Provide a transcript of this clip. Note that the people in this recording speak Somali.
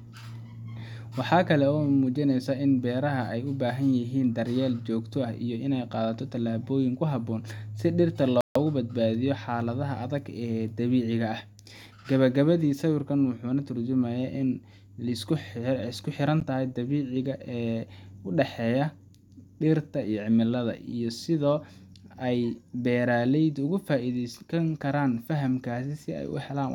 Waxaa kale oo uu muujinayaa in beeraha ay u baahan yihiin daryeel joogto ah, iyo in la qaato tallaabooyin ku habboon si dhirta loogu badbaadiyo xaaladaha adag ee dabiiciga ah. Gabagabadii, sawirkan wuxuu ka tarjumayaa isku xirnaanta dabiiciga ah ee u dhaxaysa dhirta iyo cimilada, iyo sida ay beeralaydu uga faa’iideysan karaan fahamkaas si ay u helaan